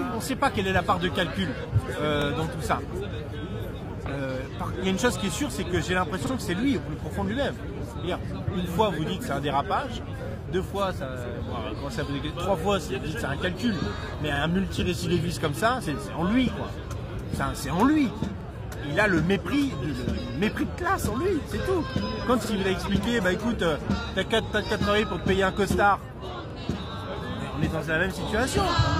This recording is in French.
on ne sait pas quelle est la part de calcul euh, dans tout ça. Euh, il y a une chose qui est sûre, c'est que j'ai l'impression que c'est lui au plus profond de lui-même. Une fois, vous dites que c'est un dérapage. Deux fois, ça, trois fois, vous dites que c'est un calcul. Mais un multi multirécidiviste comme ça, c'est en lui, C'est en lui il a le mépris, le mépris de classe en lui, c'est tout. Quand il a expliqué, bah écoute, euh, t'as 4 travailler pour payer un costard, on est dans la même situation,